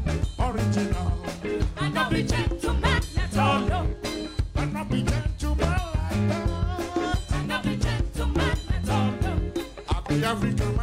original. I gentleman I I gentleman African